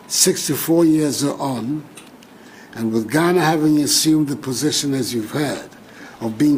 64 years are on, and with Ghana having assumed the position, as you've heard, of being